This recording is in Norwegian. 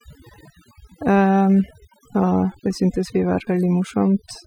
Og det syntes vi var veldig morsomt.